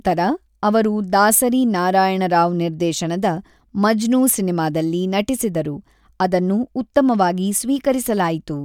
ನಂತರ, ಅವರು ದಾಸರಿ ನಾರಾಯಣ ರಾವ್ ನಿರ್ದೇಶನದ ಮಜ್ನು ಸಿನಿಮಾದಲ್ಲಿ ನಟಿಸಿದರು, ಅದನ್ನು ಉತ್ತಮವಾಗಿ ಸ್ವೀಕರಿಸಲಾಯಿತು.